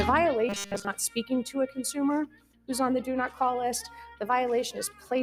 violation is not speaking to a consumer who's on the do not call list, the violation is